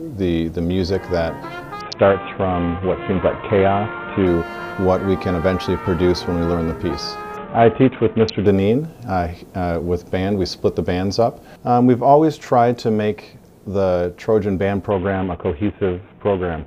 the, the music that starts from what seems like chaos to what we can eventually produce when we learn the piece. I teach with Mr. Deneen uh, uh, with band. We split the bands up. Um, we've always tried to make the Trojan band program a cohesive program